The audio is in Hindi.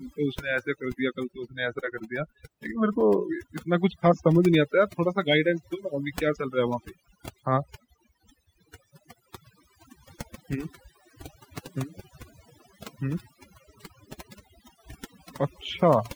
कल तो उसने ऐसे कर दिया कल तो उसने ऐसा कर दिया लेकिन मेरे को इतना कुछ खास समझ नहीं आता यार थोड़ा सा गाइडेंस दो ना अभी क्या चल रहा है वहाँ पे हाँ हम्म हम्म हम्म अच्छा